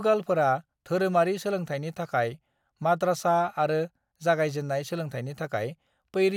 पुर्तगालफोरा धोरोमारि सोलोंथाइनि थाखाय माद्रासा आरो जागायजेननाय सोलोंथाइनि थाखाय पैरिश